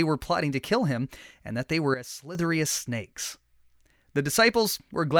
were plotting to kill him and that they were as slithery as snakes. The disciples were glad